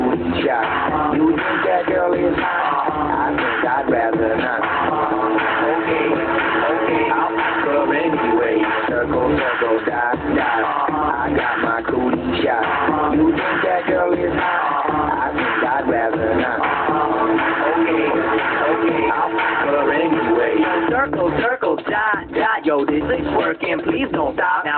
girl is mine. I think I'd rather not. Okay, okay, I'll fuck her anyway. Circle, circle, dot, dot. I got my cootie shot. You think that girl is mine? I think I'd rather not. Okay, okay, I'll circle, circle, dot, dot. Yo, this is working, please don't stop. Now